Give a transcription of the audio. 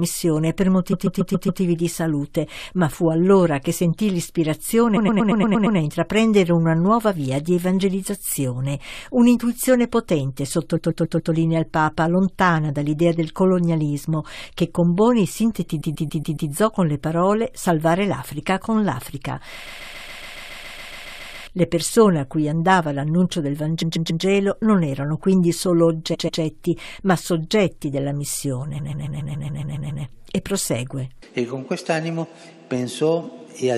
missione per motivi di salute, ma fu allora che sentì l'ispirazione a intraprendere una nuova via di evangelizzazione, un'intuizione potente, sottolinea il Papa, lontana dall'idea del colonialismo, che con Boni sintetizzò con le parole salvare l'Africa con l'Africa. Le persone a cui andava l'annuncio del Vangelo non erano quindi solo oggetti, ma soggetti della missione missione. E prosegue. E con quest'animo pensò e